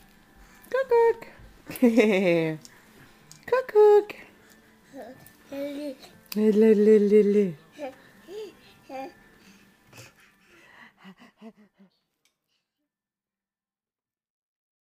lili,